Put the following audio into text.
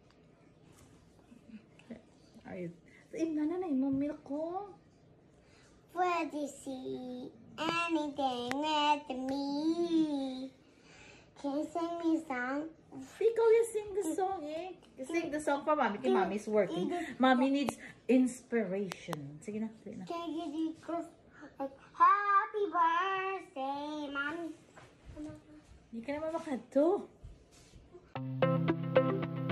Ayun. Sa ano na na mo, milk ko. Pwede si anything with me. Can you sing me a song? Fico, you sing the song, eh. You sing the song for mommy. Kay mommy's working. Mommy needs inspiration. Sige na, sige na. Can you do this? happy birthday, mommy. Hindi ka naman makadto. Thank you.